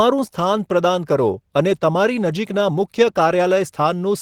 તમારું સ્થાન પ્રદાન કરો અને તમારી નજીકના મુખ્ય કાર્યાલય સ્થાનનું